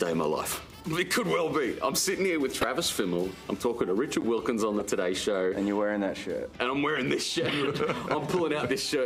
day of my life. It could well be. I'm sitting here with Travis Fimmel. I'm talking to Richard Wilkins on the Today Show. And you're wearing that shirt. And I'm wearing this shirt. I'm pulling out this shirt